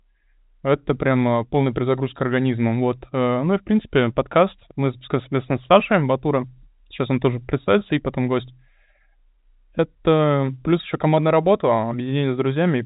это прям э, полная перезагрузка организма. Вот. Э, ну и, в принципе, подкаст мы запускаем совместно с Сашей Батуром. Сейчас он тоже представится и потом гость. Это плюс еще командная работа, объединение с друзьями, и